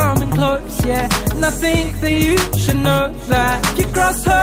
coming close, yeah And I think that you should know that you cross her